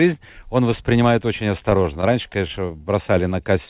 жизнь, он воспринимает очень осторожно. Раньше, конечно, бросали на костер,